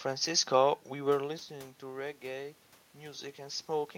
Francisco, we were listening to reggae music and smoking